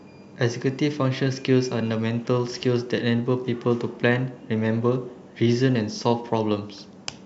executive function skills are the mental skills that enable people to plan remember reason and solve problems